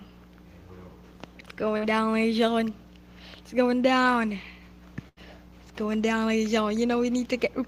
It's going down, ladies and It's going down. It's going down, ladies and You know we need to get